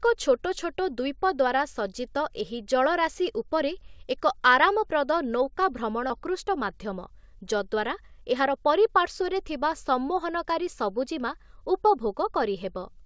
ଛୋଟ ଛୋଟ ଦ୍ୱୀପ ଦ୍ୱାରା ସଜ୍ଜିତ ଏହି ଜଳରାଶି ଉପରେ ଏକ ଆରାମପ୍ରଦ ନୌକା ଭ୍ରମଣ ପ୍ରକୃଷ୍ଟ ମାଧ୍ୟମ ଯଦ୍ୱାରା ଏହାର ପରିପାର୍ଶ୍ଵରେ ଥିବା ସମ୍ମୋହନକାରୀ ସବୁଜିମା ଉପଭୋଗ କରିହେବ ।